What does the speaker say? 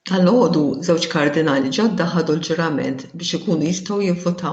Dalgħodu żewġ Kardinali ġodda ħadu l-ġurament biex ikunu jistgħu jivvotaw.